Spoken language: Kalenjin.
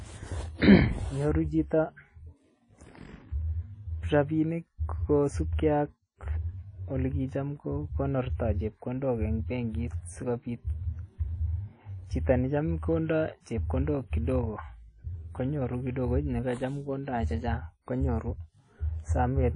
nyoru chito rabinik kosip gee ak ole kicham kokonorto chepkondok en bankit sikobit, chito necham kondo chekondok kidogo konyoru kidogo]cs] nekocham kondo chechang konyoru somet